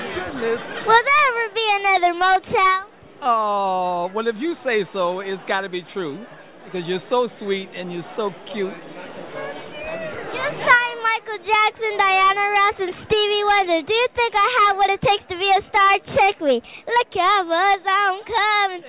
goodness. Will there ever be another Motown? Oh, well, if you say so, it's got to be true because you're so sweet and you're so cute. You signed Michael Jackson, Diana Ross, and Stevie Wonder. Do you think I have what it takes to be a star? Check me. Look how what I'm coming